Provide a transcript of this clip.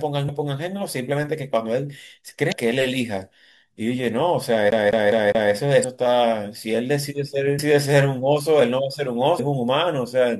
pongan pongan género, simplemente que cuando él crezca, que él elija. Y oye, no, o sea, eso, eso está, si él decide ser... decide ser un oso, él no va a ser un oso, es un humano, o sea,